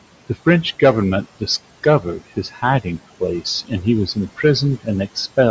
The French government discovered his hiding-place, and he was imprisoned and expelled